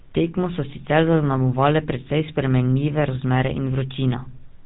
Tekmo so sicer zaznamovale precej spremenljive razmere in vročina.